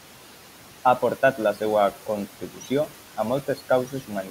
Ha aportat la seva contribució a moltes causes